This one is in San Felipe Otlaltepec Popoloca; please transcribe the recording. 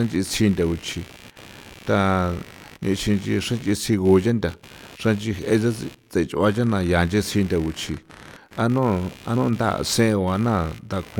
xranch'i sintha guchi ta nixin nchi xranch'i sigu chenta xranch'i ese tsech'ua chena ya nche sintha guchi an no an no ntha seo a na